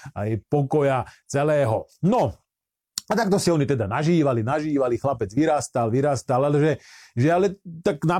aj pokoja celého. No, a takto si oni teda nažívali, nažívali, chlapec vyrastal, vyrastal, ale že, že ale tak na,